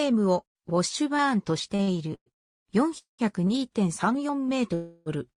ームをウォッシュバーンとしている。402.34メートル。